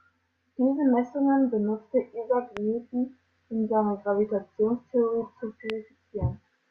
Diese Messungen benutzte Isaac Newton, um seine Gravitationstheorie zu verifizieren.